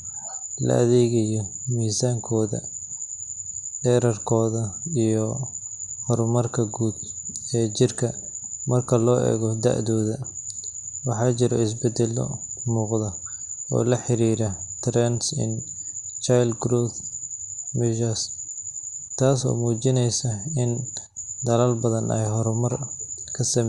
la eegayo miisaankooda, dhererkooda, iyo horumarka guud ee jirka marka loo eego da’dooda. Waxaa jiray isbedelo muuqda oo la xiriira trends in child growth measures, taasoo muujinaysa in dalal badan ay horumar ka